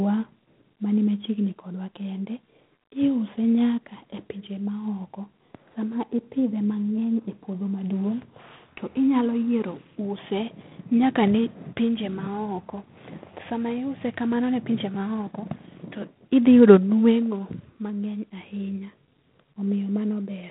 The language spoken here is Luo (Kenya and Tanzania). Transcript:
wa ,mani machiegni kodwa kende, iuse nyaka e pinje maok. Sama ipidhe mang'eny e puodho maduong',to inyalo yiero use nyaka ne pinje maoko. Sama iuse kamano ne pinje maoko, to idhi yudo nweng'o mang'eny ahinya. Omiyo mano ber.